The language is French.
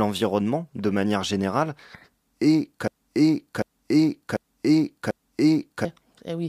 l'environnement de manière générale et quand fait. Eh oui,